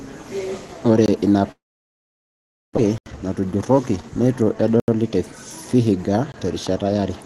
Ore ina natujurroki neitu edoli te Vihiga terishata yare.